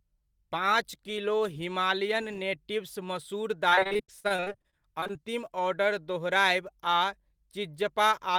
पांँच kilo Himalayan natives मसूर दालिक सङ्ग अन्तिम ऑर्डर दोहरायब आ चिज़्ज़पा